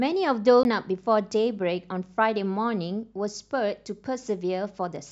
many of those up before daybreak on Friday morning was spurred to persevere for the